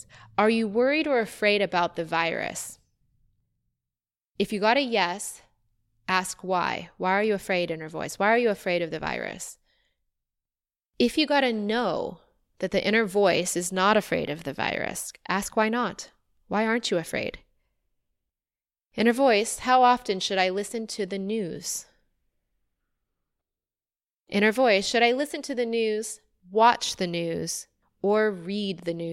Are you worried or afraid about the virus? If you got a yes, ask why. Why are you afraid, inner voice? Why are you afraid of the virus? If you got to know that the inner voice is not afraid of the virus, ask why not? Why aren't you afraid? Inner voice, how often should I listen to the news? Inner voice, should I listen to the news, watch the news, or read the